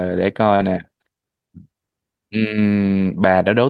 để coi nè Ừm, bà đã đố